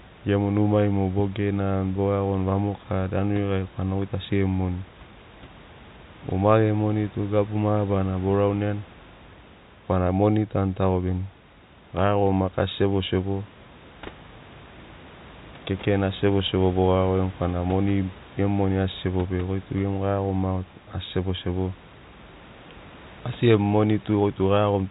gemu numai mogo bo genani bo iagoni vamoka danuri gari korana goi tu asi gemu moni o ma gemu moni tu gabu mabarana bo rauniani korana moni tanu tago bene garagomu maki asi sebo sebo kekeni asi sebo sebo bo garagorini korana moni gemu moni asi sebo be goi tu gemu garagomu maki asi sebo sebo asi gemu moni tu goi tu garagomu